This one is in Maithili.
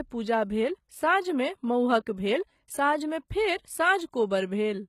पूजा भेल, साँझमे मउहक भेल, साँझमे फेर साँझ कोबर भेल।